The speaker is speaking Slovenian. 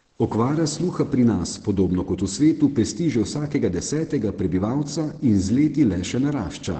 Okvara sluha pri nas, podobno kot v svetu, pesti že vsakega desetega prebivalca in z leti le še narašča.